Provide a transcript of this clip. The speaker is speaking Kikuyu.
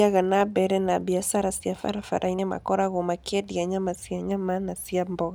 na mbere na biacara barabara-inĩ makoragwo makĩendia nyama cia nyama na cia mboga.